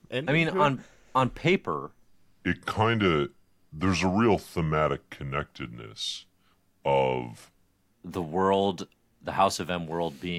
Ending I mean, on on paper, it kind of there's a real thematic connectedness of the world, the House of M world